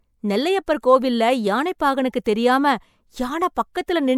நெல்லையப்பர் கோவில்ல யானைப் பாகனுக்கு தெரியாம, யானை பக்கத்துல